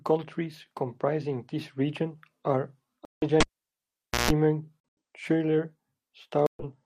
counties comprising this region are Allegany, Chemung, Schuyler, Steuben,